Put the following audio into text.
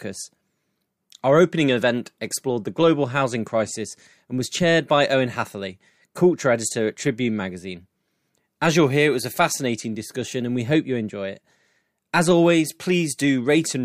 Focus. Our opening event explored the global housing crisis and was chaired by Owen Hatherley, culture editor at Tribune magazine. As you'll hear, it was a fascinating discussion and we hope you enjoy it. As always, please do rate and